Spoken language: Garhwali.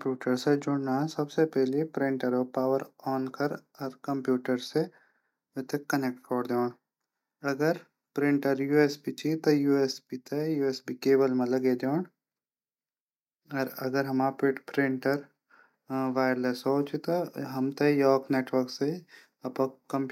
क्म्प्यूटर थै जुडनो से पैली प्रिंटर पावर औन कन और कम्प्यूटर थै क्नैकट कन अगर प्रिंटर यूएसबी केवल मा लगै दीण अगर हमर अपड प्रिंटर वायरलेस वालो च त त यू हमथै नेटवर्क से